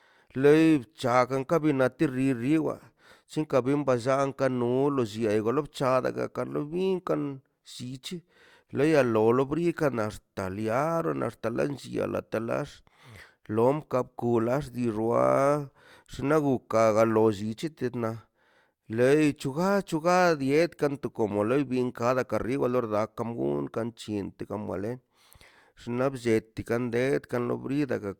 ḻei chakan ka ben nia ka ben- ben riwa shinka benba llan karnu lo llie logo bachada' ga kada lo binkan llich ḻea ḻo ḻo brikaꞌ naꞌ ax̱ta liaa naxta ḻom ka kulars dii xoa xnaꞌ guka galo llichichtt naꞌ ḻei chuga chuga dieka tu komo leibin kada karriba lo rda kamun kachintə gambua ḻe llxnaꞌ blleti kan de kan nobri dagag